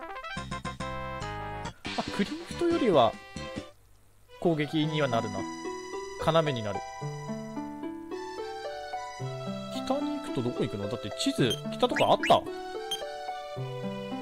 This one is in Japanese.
あクリフトよりは攻撃にはなるな要になる北に行くとどこ行くのだって地図北とかあった